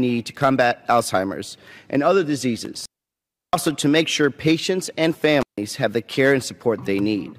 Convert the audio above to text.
need to combat Alzheimer's and other diseases, to make sure patients and families have the care and support they need.